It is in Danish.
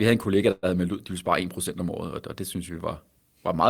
havde en kollega, der havde meldt ud, de ville spare 1% om året, og, det synes vi var, var meget